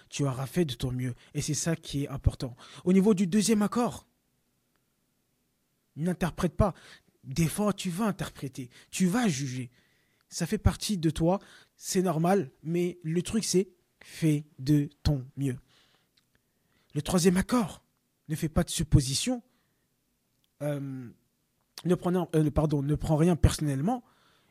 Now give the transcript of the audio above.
tu auras fait de ton mieux. Et c'est ça qui est important. Au niveau du deuxième accord, n'interprète pas. Des fois, tu vas interpréter, tu vas juger. Ça fait partie de toi, c'est normal, mais le truc c'est fais de ton mieux. Le troisième accord, ne fais pas de suppositions, euh, ne, prenant euh, pardon, ne prend rien personnellement,